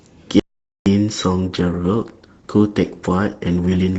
Giam Yean Song Gerald Khoo Teck Puat and Willin